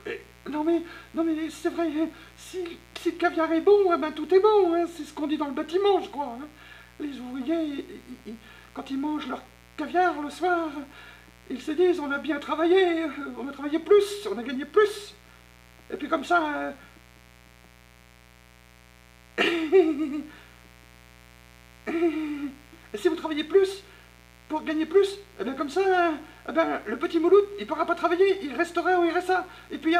Eh. Non mais, non mais c'est vrai, hein. si, si, le caviar est bon, eh ben tout est bon, hein. c'est ce qu'on dit dans le bâtiment, je crois. Hein. Les ouvriers, quand ils mangent leur caviar le soir, ils se disent on a bien travaillé, on a travaillé plus, on a gagné plus. Et puis comme ça... Et euh, si vous travaillez plus, pour gagner plus, et eh bien comme ça, eh le petit Mouloud, il ne pourra pas travailler, il restera au RSA. Et puis